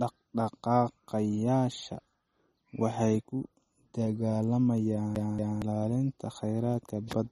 dhaqdhaqaaqayaasha waxay u dagaalamayaan ilaalinta khayraadka badda.